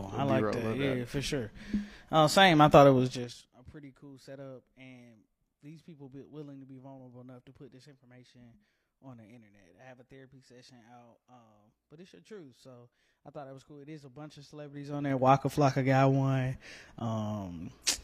I like that. Love yeah, that. for sure. Uh, same. I thought it was just a pretty cool setup, and these people be willing to be vulnerable enough to put this information on the internet. I have a therapy session out, um, but it's your truth. So I thought that was cool. It is a bunch of celebrities on there. Waka Flocka got one. Um,